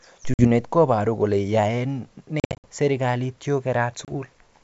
Chuchuchet kobaru kole yaene serikalit yo kerat skul